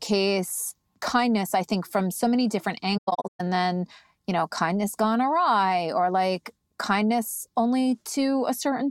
showcase kindness. I think from so many different angles, and then you know, kindness gone awry, or like kindness only to a certain